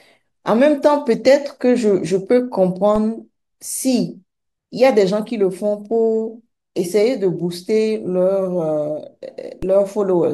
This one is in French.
en même temps, peut-être que je, je peux comprendre si il y a des gens qui le font pour essayer de booster leur, euh, leurs followers